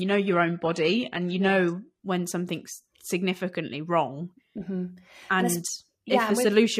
you know your own body and you yes. know when something's significantly wrong. Mm-hmm. And, and yeah, if the solution